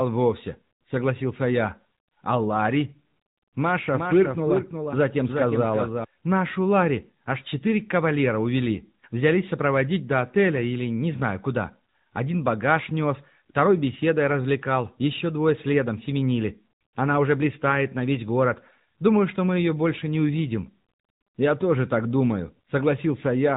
вовсе», — согласился я. «А Ларри?» Маша фыркнула, затем сказала. «Нашу Ларри аж четыре кавалера увели. Взялись сопроводить до отеля или не знаю куда. Один багаж нес, второй беседой развлекал, еще двое следом семенили. Она уже блистает на весь город. Думаю, что мы ее больше не увидим». «Я тоже так думаю», — согласился я,